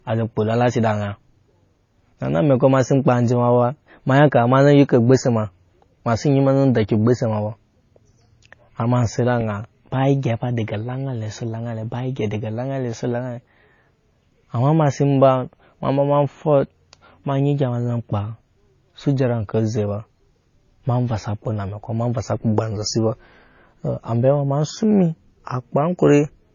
a je kpu lala ce eda aŋa ena amɛkɔ ema sin enje yinke ogbose ema si nyi ema enje daki ogbose ema si nyi ema enje dai ogbose ema ba set da aŋa ba engyei ba dege laŋa ale ba egyei ba dege laŋa ale se laŋ ale amma ema sin kpaa su jara ŋke oze ba ema ba envesa akpo ba inzasi ba ambe ema ma suŋ em